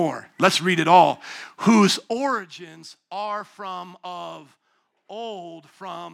more. Let's read it all. Whose origins are from of old, from